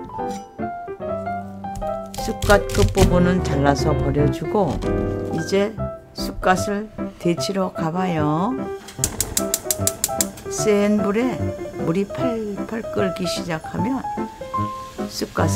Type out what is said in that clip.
쑥갓 끝부분은 그 잘라서 버려주고 이제 쑥갓을 데치러 가봐요. 센 불에 물이 팔팔 끓기 시작하면 쑥갓을